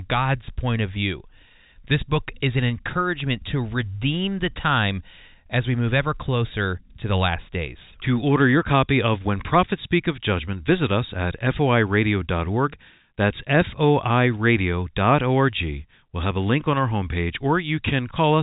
God's point of view. This book is an encouragement to redeem the time as we move ever closer to the last days. To order your copy of When Prophets Speak of Judgment, visit us at foiradio.org. That's foiradio.org. We'll have a link on our homepage, or you can call